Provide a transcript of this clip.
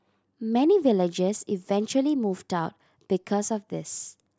many villagers eventually moved out because of this